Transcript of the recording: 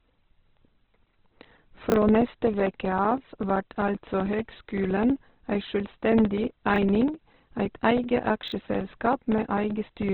Frå neste veke av vert altså høgskulen ei sjølvstendig eining, eit eige aksjeselskap med eige styre.